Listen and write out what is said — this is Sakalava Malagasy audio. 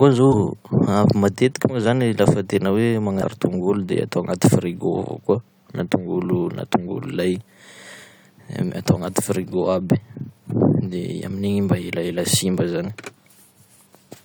koa zao matetiky moa zany lafa tena hoe magnajary tongolo de atao agnaty frigo avao koa, na tongolo na tongolo lay atao agnaty frigo aby de amin'igny mba elaela simba zany.